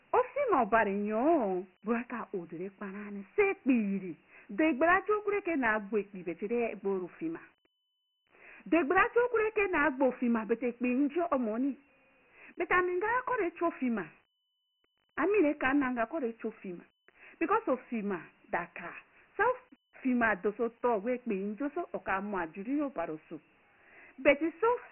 ofima bari-yor be ra-oh tori ɛkpara saa ɛkpii. Dor gbarajo oku na gbo ɛkpii but re gbogbo ofeme dor gbarah ajo oka rike na gbo ofima but ɛkpii nja-omo-oh but ami nga kɔ ri chu ofima, ami rikana nga kɔ re-chu ofima because ofima dorkaah saa ofima dorse otor wa ɛkpii njiso oka amo ajuri obari so but